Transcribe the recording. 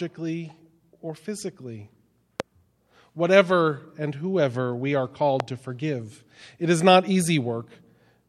or physically. Whatever and whoever we are called to forgive, it is not easy work,